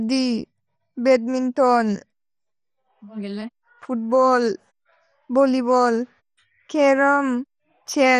badminton, football, volleyball, carrom, chess,